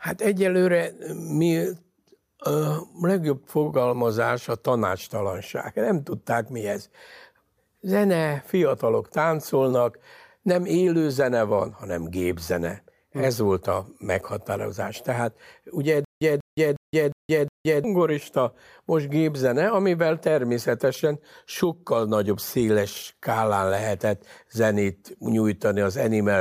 Hát egyelőre mi a legjobb fogalmazás a tanácstalanság. Nem tudták mi ez. Zene, fiatalok táncolnak, nem élő zene van, hanem gépzene. Hm. Ez volt a meghatározás. Tehát ugye eddig zongorista, most gépzene, amivel természetesen sokkal nagyobb széles skálán lehetett zenét nyújtani az Animals-től